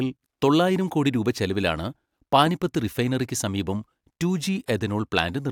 തൊള്ളായിരം കോടി രൂപ ചെലവിലാണ് പാനിപ്പത്ത് റിഫൈനറിക്ക് സമീപം ടു ജി എഥനോൾ പ്ലാന്റ്